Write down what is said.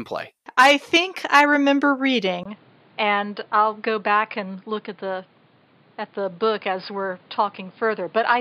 play i think i remember reading and i'll go back and look at the at the book as we're talking further but i